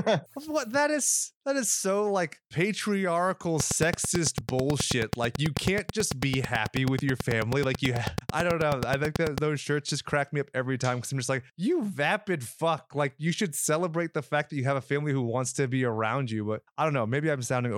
what? That is that is so like patriarchal, sexist bullshit. Like you can't just be happy with your family. Like you, ha- I don't know. I think that those shirts just crack me up every time because I'm just like, you vapid fuck. Like you should celebrate the fact that you have a family who wants to be around you. But I don't know. Maybe I'm sounding